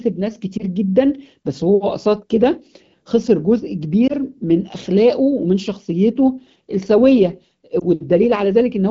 كسب ناس كتير جدا بس هو قصاد كده خسر جزء كبير من اخلاقه ومن شخصيته السويه والدليل على ذلك ان